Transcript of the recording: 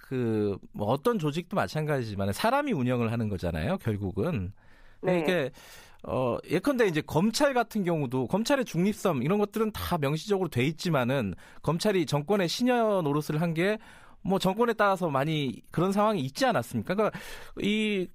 그 뭐 어떤 조직도 마찬가지지만 사람이 운영을 하는 거잖아요, 결국은. 네. 이게 어, 예컨대 이제 검찰 같은 경우도 검찰의 중립성 이런 것들은 다 명시적으로 돼 있지만은 검찰이 정권의 신여 노릇을 한 게 뭐 정권에 따라서 많이 그런 상황이 있지 않았습니까? 그러니까 이